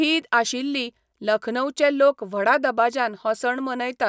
आशिल्ली, लखनौचे लोक व्हडा दबाज्यान हो सण मनयतात.